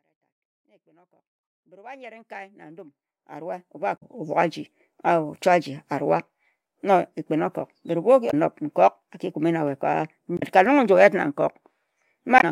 ebhat etat kan obu akpet orhyere nkae aruwa ka erie. Obu akpet ochor aji aruwa na ekpin okok. Obu oye anot aki joi na we kan ka nunghe ka nju na okok. Ma na